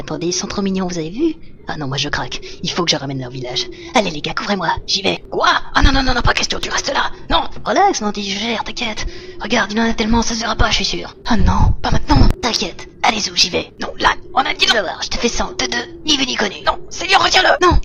attendez, ils sont trop mignons, vous avez vu Ah non, moi je craque. Il faut que je ramène leur village. Allez les gars, couvrez-moi, j'y vais. Quoi Ah non, non, non, non, pas question, tu restes là Non Relax, non, dis, je gère, t'inquiète. Regarde, il en a tellement, ça se verra pas, je suis sûr. Ah non, pas maintenant T'inquiète, allez-y, j'y vais. Non, Lan, on a dit non Je te fais 100, de deux, ni vu ni connu. Non, c'est retiens-le Non,